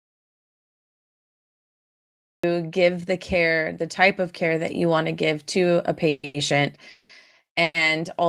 to give the care the type of care that you want to give to a patient and